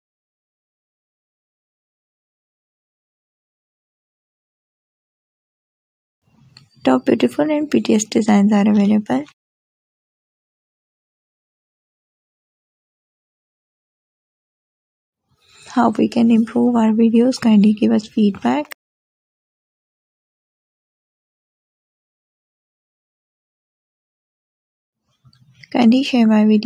Top beautiful and prettiest designs are available. How we can improve our videos, kindly give us feedback. Kindly share my